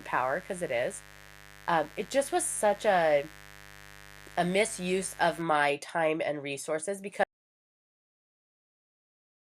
power, because it is. Um, it just was such a a misuse of my time and resources because Like